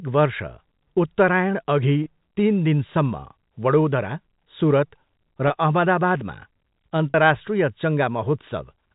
वर्ष उत्तरायणअघि तिन दिनसम्म वडोदरा, सुरत र अहमदाबादमा अन्तर्राष्ट्रिय चङ्गा महोत्सव